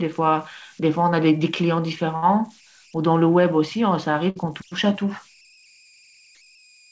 Des fois, des fois on a des, des clients différents. Ou dans le web aussi, on- ça arrive qu'on touche à tout.